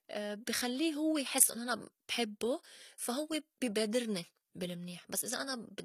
بخلّي هوّ يحس إنّو أنا بحبّو فا هوّ بي بادرني بالمنيح بس إذا أنا